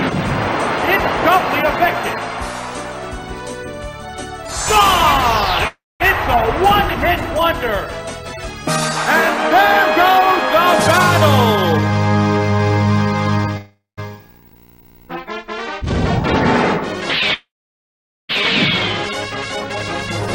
It's doubly effective! Gone! It's a one-hit wonder! And there goes!